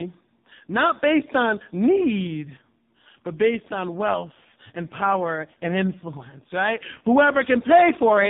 not based on need, but based on wealth and power and influence, right? Whoever can pay for it,